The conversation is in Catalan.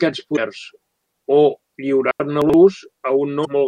aquests poders o lliurar-ne l'ús a un molt